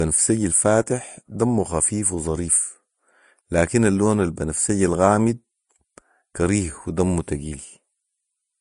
البنفسجي الفاتح دمه خفيف وظريف لكن اللون البنفسجي الغامد كريه ودمه تقيل